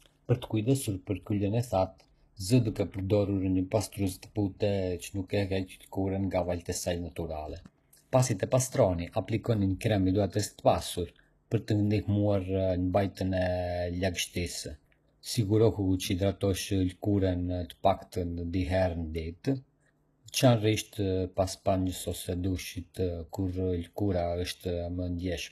Për të kujdesur për lëkurën e thatë, Zë duke përdorur një pastrues të butë që nuk e heq lëkurën nga valjt e saj natyrale. Pasi të pastroni, aplikoni një krem hidratues të pasur për të ndihmuar në mbajtjen e lagështisë. Sigurohu që të hidratosh lëkurën të paktën dy herë në ditë, veçanërisht pas banjës ose dushit, kur lëkura është më e ndjeshme.